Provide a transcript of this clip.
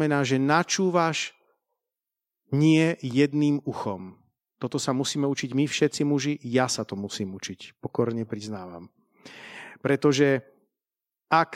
že načúvaš nie jedným uchom. Toto sa musíme učiť my všetci muži, ja sa to musím učiť, pokorne priznávam. Pretože ak